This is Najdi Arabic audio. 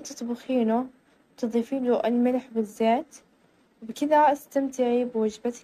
تطبخينه وتضيفين له الملح بالزيت، وبكذا استمتعي بوجبتك